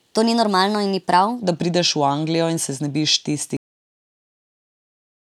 To ni normalno in ni prav, da prideš v Anglijo in se znebiš tistih